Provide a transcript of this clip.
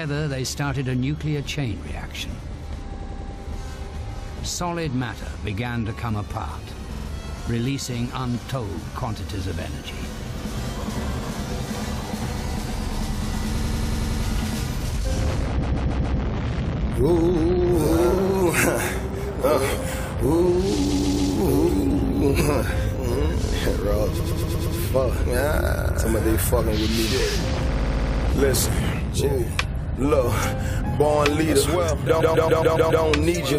Together, they started a nuclear chain reaction. Solid matter began to come apart, releasing untold quantities of energy. Ooh. fuck. Yeah. Somebody fucking with me. Listen. Ooh. Look, born leader, don't need you.